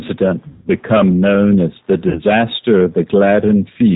incident become known as the Disaster of the Gladden